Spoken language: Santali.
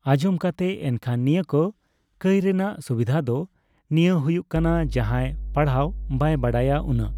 ᱟᱸᱡᱚᱢ ᱠᱟᱛᱮ ᱮᱱᱠᱷᱚᱱ ᱱᱤᱭᱟᱹ ᱠᱚ ᱠᱟᱹᱭ ᱨᱮᱱᱟᱜ ᱥᱩᱵᱤᱫᱷ ᱫᱚ ᱱᱤᱭᱟᱹ ᱦᱩᱭᱩᱜ ᱠᱟᱱᱟ ᱡᱟᱦᱟᱸᱭ ᱯᱟᱲᱦᱟᱣ ᱵᱟᱭ ᱵᱟᱲᱟᱭᱟ ᱩᱱᱟᱹᱜ